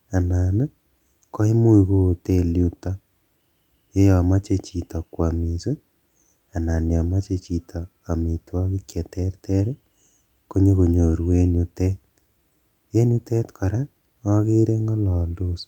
anan koimuch ko hoteli yuto ye yomoche chito kwomis ii anan yon moche chito omitwogik cheterter ii konyokonyoru en yutet, koraa okere ngololdos